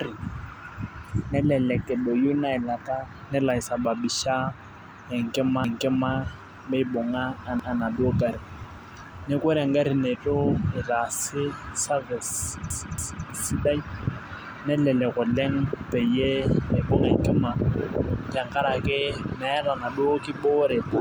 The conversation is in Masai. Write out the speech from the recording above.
nelelek edoyio, ina ilata, nelo aisababisha enkima meibung'a enaduoo gari, neeku re egari neitu itaasi service sidai nelelk oleng peyie, eibung enkima tenakaraki meeta inaduoo kibooreta